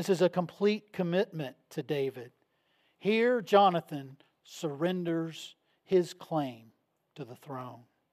This is a complete commitment to David. Here, Jonathan surrenders his claim to the throne.